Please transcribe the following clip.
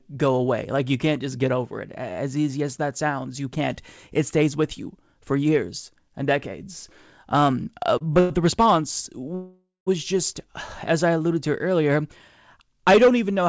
go away. Like you can't just get over it. As easy as that sounds, you can't. It stays with you for years and decades. Um, uh, but the response was just, as I alluded to earlier, I don't even know how to describe